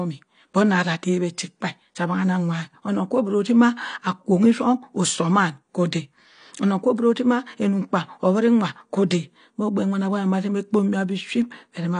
boh nata adewe ekpah cha bah ha nwa oneng atima akwonyi etong suh maan koh odeh munun kwo buro utima enung kpa okeri nwa koh odey moh ogbe nwa ana timeh ekpo boh bi ship atimah